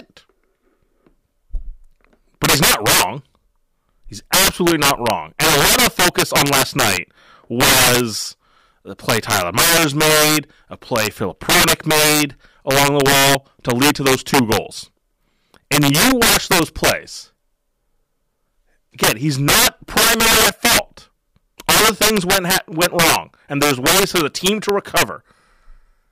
it. But he's not wrong. He's absolutely not wrong. And a lot of the focus on last night was the play Tyler Myers made, a play Filip Hronek made, along the wall to lead to those two goals. And you watch those plays. Again, he's not primary at fault. Other things went ha- went wrong, and there's ways for the team to recover.